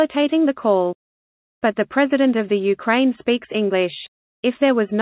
facilitating the call. But the president of the Ukraine speaks English. If there was